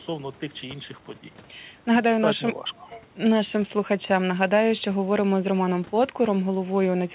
стосовно тих чи інших подій. Нагадаю Стать нашим важко. Нашим слухачам нагадаю, що говоримо з Романом Подкуром, головою